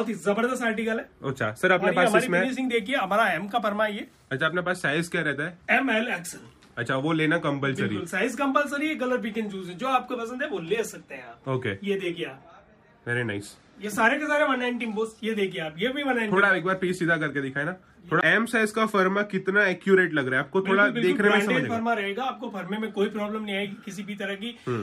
बहुत ही जबरदस्त आर्टिकल है अच्छा सर अपने पास देखिए हमारा एम का परमा ये अच्छा अपने पास साइज क्या रहता है एम एल एक्सल अच्छा वो लेना compulsory size compulsory colour pick and choose जो आपको पसंद है वो ले सकते हैं आप ओके ये देखिए आप वेरी नाइस nice. ये सारे के सारे 190 बोस ये देखिए आप ये भी 190 थोड़ा एक बार पीस सीधा करके दिखाए ना थोड़ा एम साइज का फर्मा कितना एक्यूरेट लग रहा है आपको थोड़ा देखने में समझ फर्मा रहेगा आपको फर्मे में कोई प्रॉब्लम नहीं आएगी किसी भी तरह की हम्म।